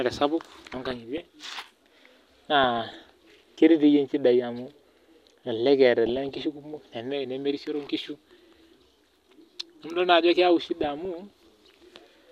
sapuk tonkangitie naa ketii nchidai amu elelek eeta ele idol ajo keyau shida amu